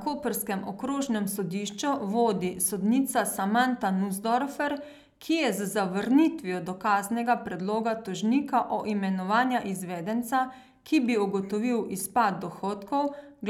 koprskem okrožnem sodišču vodi sodnica Samanta Nusdorfer, ki je z zavrnitvijo dokaznega predloga tožnika o imenovanju izvedenca, ki bi ugotovil izpad dohodkov,